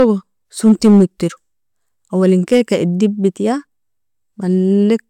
sonti motiro, awalinkelka edi bitia malik